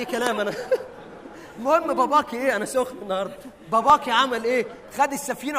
كلام انا المهم باباكي ايه انا سخن النهارده باباكي عمل ايه خد السفينه